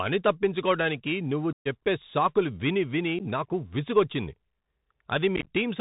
పని తప్పించుకోవటానికి నువ్వు చెప్పే సాకులు విని విని నాకు విసుగొచ్చింది, అది మీ టీం